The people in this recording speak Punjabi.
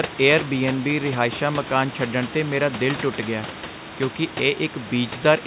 ਏਅਰਬੀਐਨਬੀ ਰਹਾਇਸ਼ਾ ਮਕਾਨ ਛੱਡਣ 'ਤੇ ਮੇਰਾ ਦਿਲ ਟੁੱਟ ਗਿਆ ਕਿਉਂਕਿ ਇਹ ਇੱਕ ਬੀਜਦਾਰ